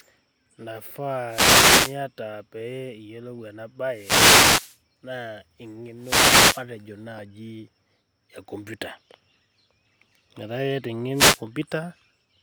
naifaa niyata pee iyiolou ena baye na eng`eno matejo naaji e computer. Metaa iyata eng`eno e computer